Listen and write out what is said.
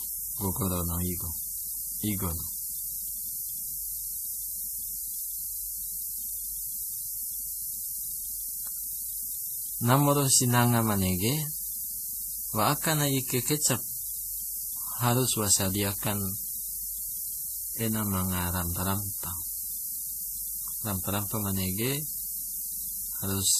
gogorono igo- igono. Namoro sinanga manege wa akana i kekecap, harus wa sadiakan ena manga rampah rampah, rampah rampah manege harus